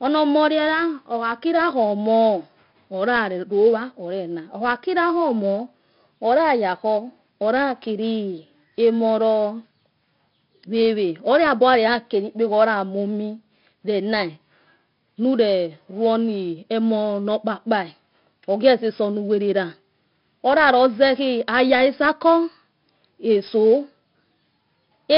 Omo he la okhakilo omor. oralowa orena okhakila omor. olayayo. oyakeliemo lowht who ule. abilolalo keleni kpeholor lamomuo. orena. nulelu emor nu vhavha ogu sososo nu. uwele la, olaloze aya etsalco. eso.